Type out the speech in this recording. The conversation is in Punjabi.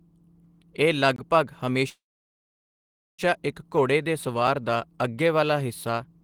ਇਹ ਲਗਭਗ ਹਮੇਸ਼ਾ ਇੱਕ ਘੋੜੇ ਦੇ ਸਵਾਰ ਦਾ ਅੱਗੇ ਵਾਲਾ ਹਿੱਸਾ